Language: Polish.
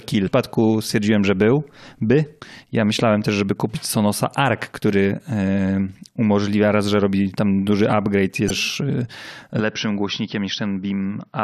przypadku stwierdziłem, że był, by. Ja myślałem też, żeby kupić Sonosa Arc, który e, umożliwia raz, że robi tam duży upgrade, jest też e, lepszym głośnikiem niż ten Beam,